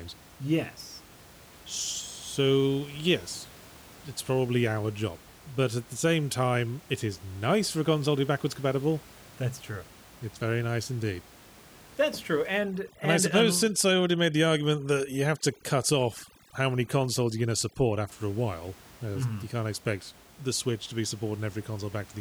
games. Yes. So, yes, it's probably our job. But at the same time, it is nice for a console to be backwards compatible. That's true. It's very nice indeed. That's true. And, and, and I suppose um, since I already made the argument that you have to cut off how many consoles you're going to support after a while, Mm. You can't expect the Switch to be supporting every console back to